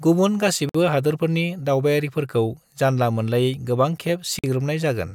गुबुन गासिबो हादोरफोरनि दावबायारिफोरखौ जानला-मोनलायै गोबां खेब सिग्रोमनाय जागोन।